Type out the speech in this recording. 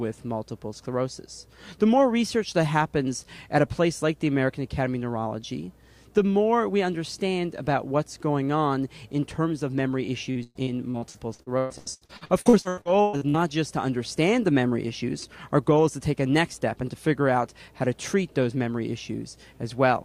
with multiple sclerosis. The more research that happens at a place like the American Academy of Neurology, the more we understand about what's going on in terms of memory issues in multiple sclerosis. Of course, our goal is not just to understand the memory issues, our goal is to take a next step and to figure out how to treat those memory issues as well.